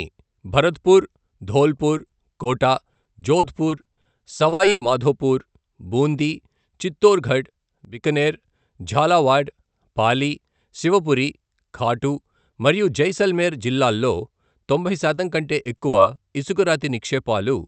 భరత్పూర్, ధోల్పూర్, కోటా, జోధ్పూర్, సవాయ్ మాధోపూర్, బూందీ, చిత్తోర్గఢ్, బికానేర్, ఝాలావాడ్, పాలి, శివపురి, ఖాటు మరియు జైసల్మేర్ జిల్లాల్లో తొంభై శాతం కంటే ఎక్కువ ఇసుక రాతి నిక్షేపాలు